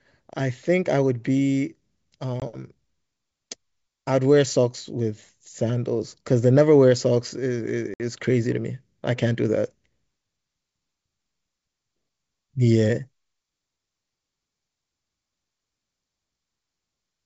I think I would be um I'd wear socks with sandals because they never wear socks is, is, is crazy to me. I can't do that. Yeah.